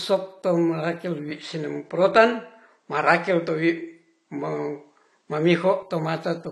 sop to merakel wi simprotan marakel to wi mang-magifo tomata to